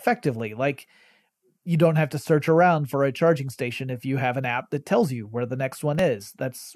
effectively. Like, you don't have to search around for a charging station if you have an app that tells you where the next one is. That's